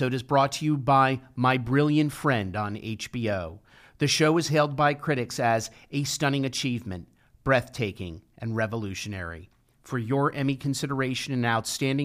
is brought to you by My Brilliant Friend on HBO. The show is hailed by critics as a stunning achievement, breathtaking, and revolutionary. For your Emmy consideration in Outstanding